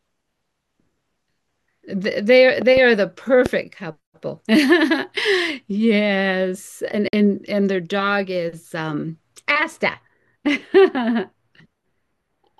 Th- They're they are the perfect couple. Yes, and and and their dog is um Asta.